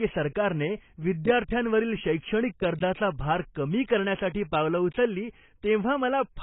सरकारने विद्यार्थ्यांवरील शैक्षणिक कर्जाचा भार कमी करण्यासाठी पावलं उचलली तेव्हा मला